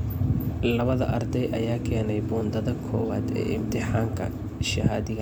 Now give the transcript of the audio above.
Labada arday ayaa keenay bundada koowaad ee imtixaankii shahaadiga